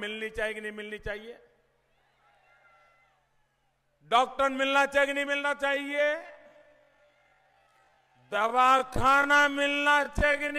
मिलनी चाहिए कि नहीं मिलनी चाहिए डॉक्टर मिलना चाहिए कि नहीं मिलना चाहिए दवा खाना मिलना चाहिए कि